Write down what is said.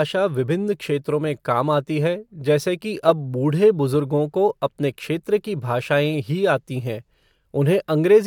भाषा विभिन्न क्षेत्रों में काम आती है जेसे कि अब बूढ़े बुज़ुर्गों को अपने क्षेत्र की भाषाएं ही आती हैं उन्हें अंग्रेज़ी